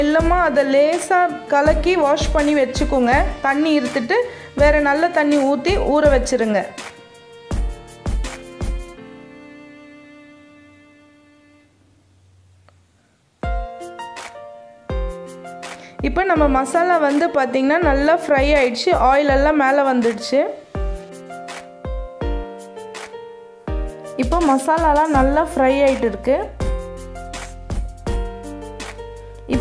மெல்லமாக அதை லேசாக கலக்கி வாஷ் பண்ணி வச்சுக்கோங்க தண்ணி இருத்துட்டு வேறு நல்ல தண்ணி ஊற்றி ஊற வச்சுருங்க இப்போ நம்ம மசாலா வந்து பார்த்திங்கன்னா நல்லா ஃப்ரை ஆயிடுச்சு ஆயிலெல்லாம் மேலே வந்துடுச்சு இப்போ மசாலாலாம் நல்லா ஃப்ரை ஆகிட்டு இருக்குது